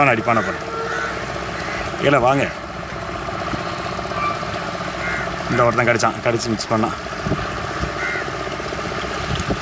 அவன் அடிப்பான பண்ணுறேன் இல்லை வாங்க இந்த ஒருத்தன் கடிச்சான் கடிச்சு மிக்ஸ் பண்ணான்